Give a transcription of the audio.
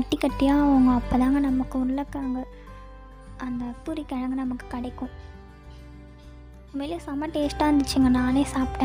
கட்டி கட்டியாக ஆகும் அப்போ தாங்க நமக்கு உருளைக்கிழங்கு அந்த பூரி கிழங்கு நமக்கு கிடைக்கும் உண்மையிலே செம்ம டேஸ்ட்டாக இருந்துச்சுங்க நானே சாப்பிட்டேங்க